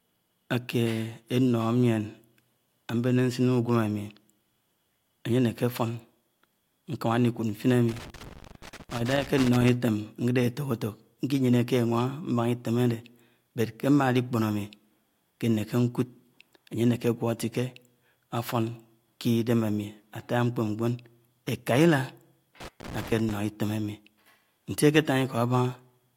áke eñọhọ miéṇ Ábéne nsīn ke úgwém ǎmi, ánye áněke áfọn nkámá ṉligwo ñfịn ámi Idáhá ekénọhọ Item nkede etok-etok nƙeyeneke éwáhá mbáhá Item̱ áde, nkémá li ḱpọ ámi, nké néké nkúd, anye áneke agwo atike afon ke Idém ámi átá kpónkpon. Eká llá ake ǎno Item̱ ámi nséke tán lkọ ábáhá?